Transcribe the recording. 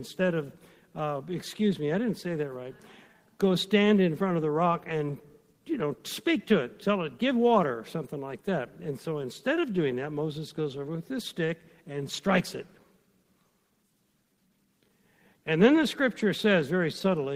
instead of, uh, excuse me, I didn't say that right, go stand in front of the rock and you know, speak to it, tell it, give water, something like that. And so instead of doing that, Moses goes over with his stick and strikes it. And then the scripture says very subtly,